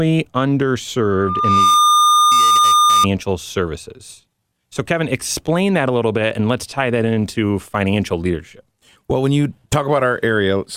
underserved in the field of financial services. So, Kevin, explain that a little bit and let's tie that into financial leadership. Well, when you talk about our area, so